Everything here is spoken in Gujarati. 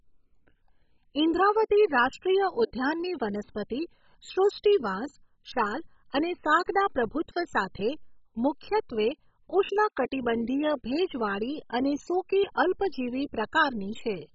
ઇન્દ્રાવતી રાષ્ટ્રીય ઉદ્યાનની વનસ્પતિ સૃષ્ટિ વાંસ, શાલ અને સાગના પ્રભુત્વ સાથે મુખ્યત્વે ઉષ્ણકટિબંધીય ભેજવાળી અને સૂકી અલ્પજીવી પ્રકારની છે